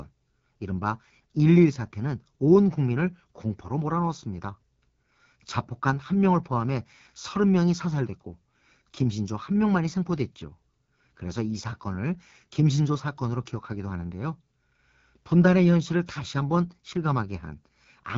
이른바 1.1 사태는 온 국민을 공포로 몰아넣었습니다. 자폭한 한 명을 포함해 30명이 사살됐고 김신조 한 명만이 생포됐죠. 그래서 이 사건을 김신조 사건으로 기억하기도 하는데요. 분단의 현실을 다시 한번 실감하게 한